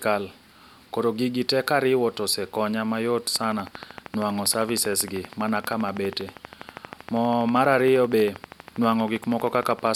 sirkal. Koro gigo tee kariwo tosekonya mayot sana nwang'o services gi mana kamabete. Mo marario be, nwang'o gik moko kaka